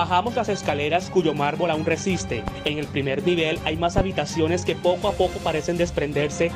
Bajamos las escaleras cuyo mármol aún resiste. En el primer nivel hay más habitaciones que poco a poco parecen desprenderse